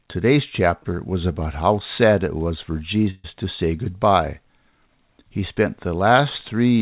Today's chapter was about how sad it was for Jesus to say goodbye. He spent the last three